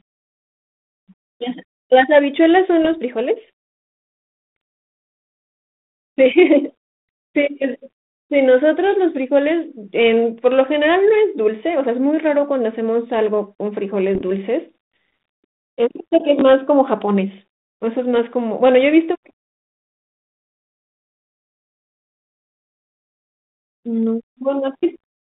Las habichuelas son los frijoles. Sí. Sí, es- sí, nosotros los frijoles, en- por lo general no es dulce, o sea, es muy raro cuando hacemos algo con frijoles dulces. Es que es más como japonés. Eso es más como, bueno, yo he visto, no, bueno, aquí,